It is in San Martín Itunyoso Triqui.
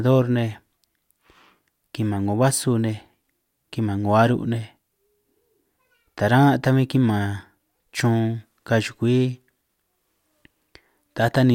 tenedor nej kiman 'ngo basu nej kiman 'ngo aru' nej taran ta bin kiman chun ka chukwi ta taj